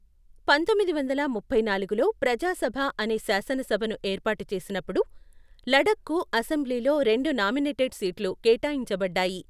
పంతొమ్మిది వందల ముప్పై నాలుగులో ప్రజాసభ అనే శాసనసభను ఏర్పాటు చేసినప్పుడు, లడఖ్కు అసెంబ్లీలో రెండు నామినేటెడ్ సీట్లు కేటాయించబడ్డాయి.